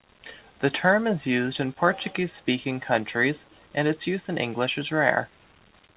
The term is used in Portuguese-speaking countries, and its use in English is rare.